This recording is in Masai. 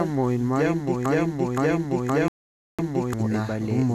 Japo Imam Dicko ina rumoroto.